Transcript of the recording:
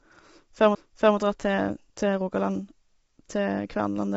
Før vi drar til til Rogaland, til Kvernaland,